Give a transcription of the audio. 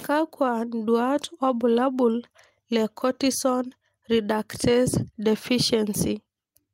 Kakwa nduat wobulabul le Cortisone reductase deficiency?